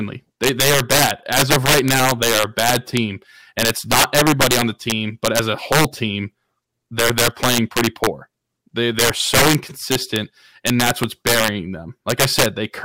they they are bad. As of right now, they are a bad team. And it's not everybody on the team, but as a whole team, they're they're playing pretty poor. They they're so inconsistent and that's what's burying them. Like I said, they